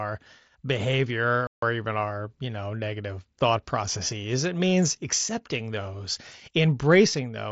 our behavior or even our, you know, negative thought processes. It means accepting those, embracing those,